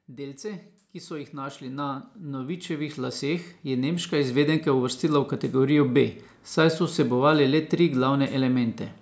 Delce, ki so jih našli na Novičevih laseh, je nemška izvedenka uvrstila v kategorijo B, saj so vsebovali le tri glavne elemente.